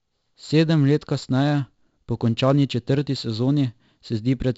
Sedem let kasneje, po končani četrti sezoni, se zdi